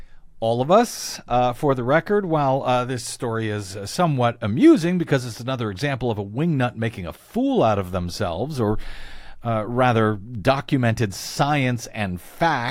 all of us. Uh, for the record, while uh, this story is uh, somewhat amusing because it's another example of a wingnut making a fool out of themselves, or uh, rather, documented science and facts